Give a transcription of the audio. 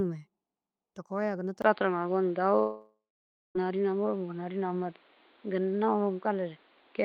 Gonumare kogoya ginna tira tira ŋa ru gonumoore ginna ari nayi urunuma ginna ari namoore ginna gali ru kee numa